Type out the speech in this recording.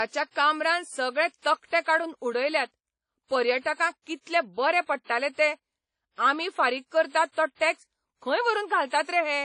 काम्रान सगळे तकटे काडून उडयल्यात. पर्यटकांक कितले बरे पडटाले ते. आमी फारीक करतात तो टॅक्स खंय व्हरून घालतात रे हे?